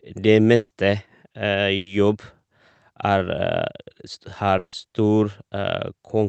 det meste jobb er st har stor